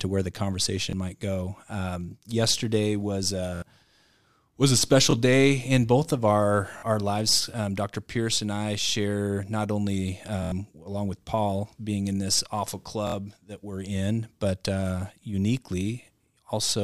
to where the conversation might go. Um, yesterday was a was a special day in both of our our lives. Um, Dr. Pierce and I share not only um, along with Paul being in this awful club that we're in, but uh, uniquely